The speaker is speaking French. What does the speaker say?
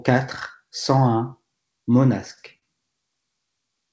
quatre, cent à Manosque